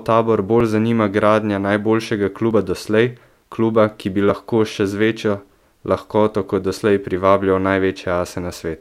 tabor bolj zanima gradnja najboljšega kluba doslej, kluba, ki bi lahko še z večjo lahkoto kot doslej privabljal največje ase na svetu.